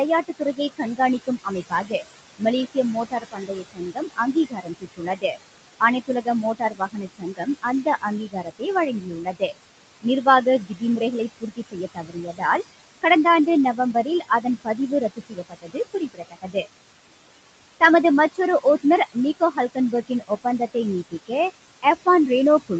விளையாட்டுத் துறையை கண்காணிக்கும் அமைப்பாக மலேசிய மோட்டார் பந்தய சங்கம் அங்கீகாரம் பெற்றுள்ளது அனைத்துலக மோட்டார் வாகன சங்கம் அந்த அங்கீகாரத்தை வழங்கியுள்ளது நிர்வாக விதிமுறைகளை பூர்த்தி செய்ய தவறியதால் கடந்த ஆண்டு நவம்பரில் அதன் பதிவு ரத்து செய்யப்பட்டது குறிப்பிடத்தக்கது தமது மற்றொரு ஓட்டுநர் நிக்கோ ஹல்கன்பர்க்கின் ஒப்பந்தத்தை நீட்டிக்க எஃப் ஆன் ரேனோ குழு